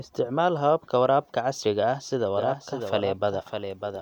Isticmaal hababka waraabka casriga ah sida waraabka faleebada.